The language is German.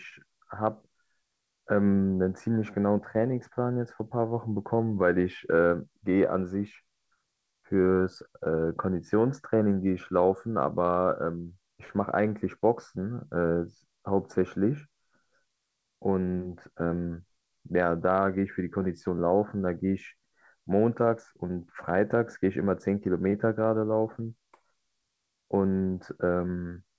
ich habe ähm, einen ziemlich genauen Trainingsplan jetzt vor ein paar Wochen bekommen, weil ich äh, gehe an sich fürs äh, Konditionstraining gehe ich laufen, aber ähm, ich mache eigentlich Boxen äh, hauptsächlich. Und ähm, ja, da gehe ich für die Kondition laufen. Da gehe ich montags und freitags gehe ich immer 10 Kilometer gerade laufen. Und ähm,